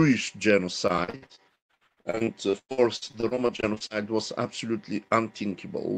Jewish genocide. And of course, the Roma genocide was absolutely unthinkable.